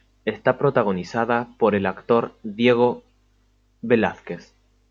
Está protagonizada por el actor Diego Velázquez.